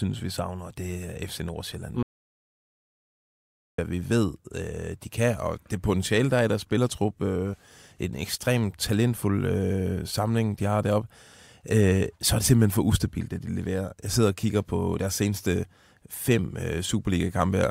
synes, vi savner, og det er FC Nordsjælland. Mm. hvad vi ved, øh, de kan, og det potentiale, der er i deres spillertrup, øh, en ekstremt talentfuld øh, samling, de har deroppe, øh, så er det simpelthen for ustabilt, det de leverer. Jeg sidder og kigger på deres seneste fem øh, Superliga-kampe her,